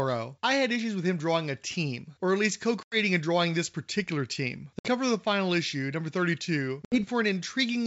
Aparo, I had issues with him drawing a team, or at least co creating and drawing this particular team. The cover of the final issue, number 32, for an intriguingly